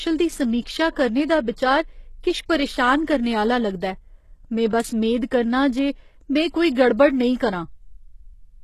कौशल दी समीक्षा करने दा बिचार किश परेशान करने आह्‌ला लगदा ऐ। में बस मेद करनां जे में कोई गड़बड़ नेईं करां।